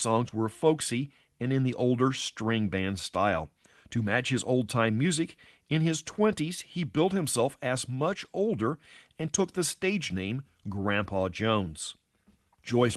songs were folksy and in the older string band style. To match his old time music, in his 20s he built himself as much older and took the stage name Grandpa Jones. Joyce